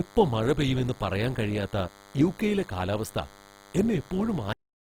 എപ്പോ മഴ പെയ്യുമെന്ന് പറയാൻ കഴിയാത്ത യു.കെ.യിലെ കാലാവസ്ഥ എന്നെ എപ്പോഴും ആശയക്കുഴപ്പത്തിലാക്കുന്നു.